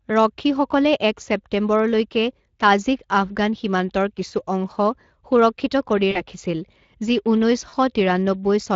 ৰক্ষীসকলে এক ছেপ্টেম্বৰলৈকে তাজিক আফগান সীমান্তৰ কিছু অংশ সুৰক্ষিত কৰি ৰাখিছিল যি ঊনৈছ শ তিৰান্নব্বৈ